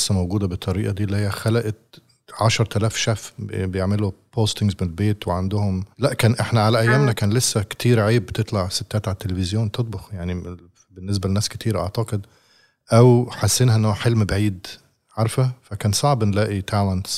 لسه موجودة بالطريقة دي اللي هي خلقت 10000 شيف بيعملوا بوستنجز بالبيت وعندهم لا كان احنا على ايامنا كان لسه كتير عيب بتطلع ستات على التلفزيون تطبخ يعني بالنسبه لناس كتير اعتقد او حاسينها انه حلم بعيد عارفه فكان صعب نلاقي تالنتس